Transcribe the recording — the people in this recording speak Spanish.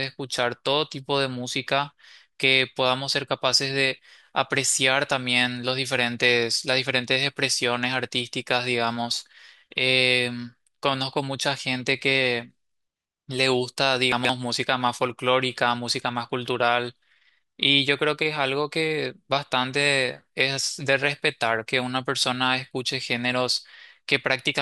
de escuchar todo tipo de música, que podamos ser capaces de apreciar también los diferentes, las diferentes expresiones artísticas, digamos. Em, conozco mucha gente que le gusta, digamos, música más folclórica, música más cultural, y yo creo que es algo que bastante es de respetar, que una persona escuche géneros que prácticamente